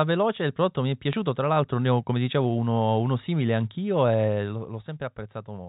veloce. Il prodotto mi è piaciuto. Tra l'altro, ne ho, come dicevo, uno, uno simile anch'io e l- l'ho sempre apprezzato